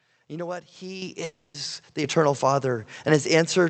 You know what? He is the eternal Father. And his answer